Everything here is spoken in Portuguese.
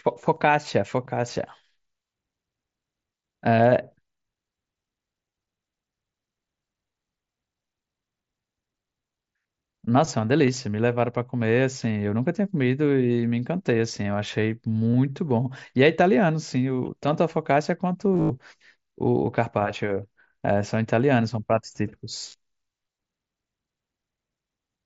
Fo- Focaccia, focaccia. É, nossa, é uma delícia. Me levaram para comer, assim. Eu nunca tinha comido e me encantei, assim. Eu achei muito bom. E é italiano, sim. O, tanto a focaccia quanto o, o carpaccio, é, são italianos, são pratos típicos.